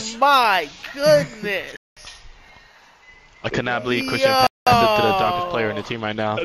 My goodness. I cannot believe Kristian Yo. passed it to the darkest player in the team right now. Yo.